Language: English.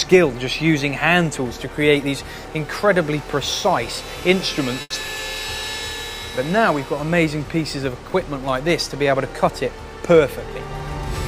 skill just using hand tools to create these incredibly precise instruments. But now we've got amazing pieces of equipment like this to be able to cut it perfectly.